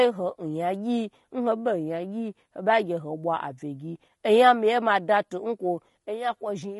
ho ya gyi nho bo yangyi hoba gyi ho bwa abye gyi oya miye mada tu kwo oya kwo zhn